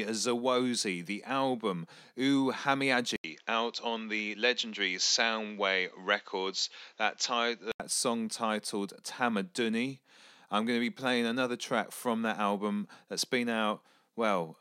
Zawose, the album Uhamiaji, out on the legendary Soundway Records. That ti- that song titled Tamaduni. I'm going to be playing another track from that album that's been out well,